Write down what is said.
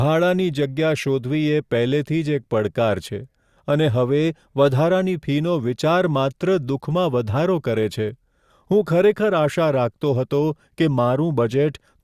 ભાડાની યોગ્ય જગ્યા શોધવી એ પહેલેથી જ એક પડકાર છે, અને હવે વધારાની ફીનો વિચાર માત્ર દુઃખમાં વધારો કરે છે. હું ખરેખર આશા રાખતો હતો કે મારું બજેટ